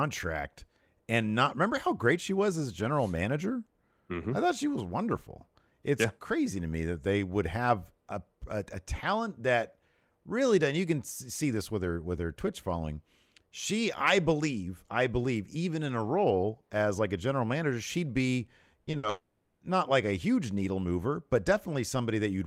contract and not remember how great she was as general manager. Mm-hmm. I thought she was wonderful. It's yeah. crazy to me that they would have a, a, a talent that really done. You can see this with her with her Twitch following. She, I believe, I believe, even in a role as like a general manager, she'd be, you know, not like a huge needle mover, but definitely somebody that you'd